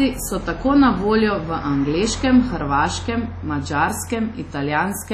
so tako na voljo v angleškem, hrvaškem, madžarskem, italijanskem